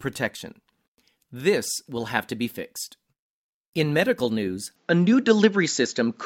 protection. This will have to be fixed. In medical news, a new delivery system